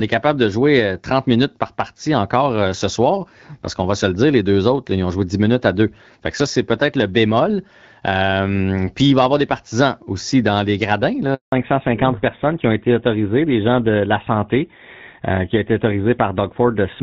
est capable de jouer 30 euh, minutes par partie encore euh, ce soir? Parce qu'on va se le dire, les deux autres, ils ont joué 10 minutes à deux. Fait que ça, c'est peut-être le bémol. puis il va y avoir des partisans aussi dans les gradins, là, 550 personnes qui ont été autorisées, des gens de la santé. Euh, qui a été autorisé par Doug Ford de ce